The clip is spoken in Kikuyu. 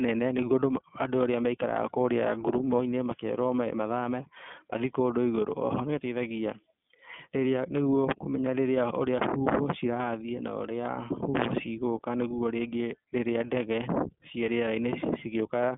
nene niguo andũ arĩa maikaraga kũrĩa ngurumo-inĩ makerwo mathame mathiĩ kũndũ igũrũ, oho nĩgĩteithagia rĩrĩa niguo kũmenya ũrĩa rĩrĩa huho cirathiĩ na ũrĩa huho cigũka nĩguo rĩngĩ rĩrĩa ndege ciĩ rĩera-inĩ cigĩũka